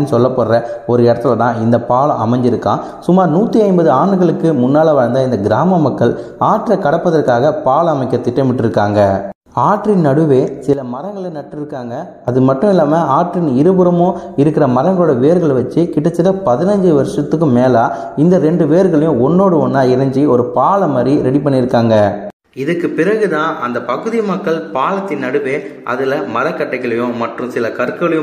சொல்லப்படுற ஒரு இடத்துல தான் இந்த பாலம் அமைஞ்சிருக்கான் சுமார் நூற்றி ஐம்பது ஆண்டுகளுக்கு முன்னால் வாழ்ந்த இந்த கிராம மக்கள் ஆற்றை கடப்பதற்காக பால் அமைக்க திட்டமிட்டிருக்காங்க ஆற்றின் நடுவே சில மரங்களை நட்டிருக்காங்க அது மட்டும் இல்லாமல் ஆற்றின் இருபுறமும் இருக்கிற மரங்களோட வேர்களை வச்சு கிட்டத்தட்ட பதினஞ்சு வருஷத்துக்கு மேலே இந்த ரெண்டு வேர்களையும் ஒன்றோடு ஒன்றா இணைஞ்சி ஒரு பாலை மாதிரி ரெடி பண்ணியிருக்காங்க இதுக்கு பிறகு தான் அந்த பகுதி மக்கள் பாலத்தின் நடுவே அதில் மரக்கட்டைகளையும் மற்றும் சில கற்களையும்